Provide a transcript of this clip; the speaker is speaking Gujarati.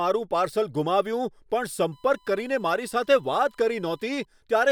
મારું પાર્સલ ગુમાવ્યું પણ સંપર્ક કરીને મારી સાથે વાત કરી નહોતી, ત્યારે